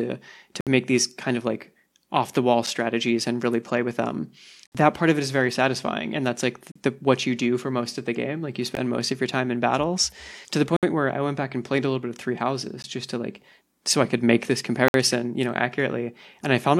to to make these kind of like off the wall strategies and really play with them. That part of it is very satisfying, and that's like the, what you do for most of the game. Like you spend most of your time in battles, to the point where I went back and played a little bit of Three Houses just to like so I could make this comparison, you know, accurately. And I found